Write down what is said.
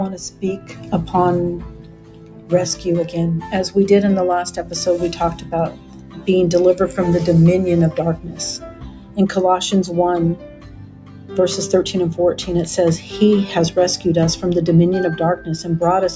want to speak upon rescue again. As we did in the last episode, we talked about being delivered from the dominion of darkness. In Colossians 1, verses 13 and 14, it says, He has rescued us from the dominion of darkness and brought us